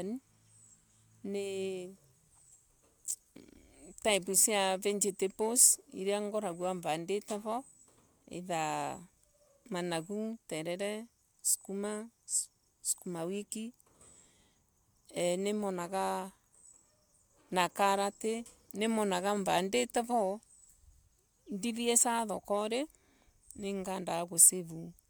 ni type ya vegetables iria ngoragwa vandite ta manage terere sukuma sukuma wiki. Nimonaga. Nimonaga vandite vo. ndithiisaga thokari. Ningwataga gusave